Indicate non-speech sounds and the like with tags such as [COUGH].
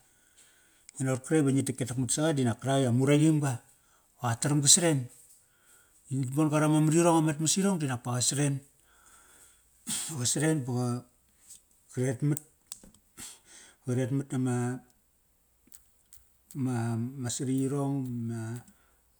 ngia naqot karak i ngi tak e takmat saqa dinak karak ak i a muraqim ga. Ba qa taram ga saren va ngin bon ga rama mar irong amat mas irong di nak pa qa saren. [NOISE] qa saren ba qa, ka retmat. Qa retmat nama, ma, ma, saratk irong ma.